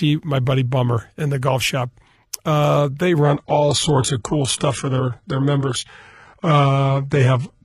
see my buddy Bummer in the golf shop. Uh, they run all sorts of cool stuff for their, their members. Uh, they have